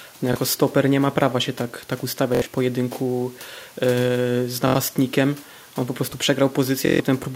no jako stoper nie ma prawa się tak, tak ustawiać w pojedynku yy, z napastnikiem. On po prostu przegrał pozycję, potem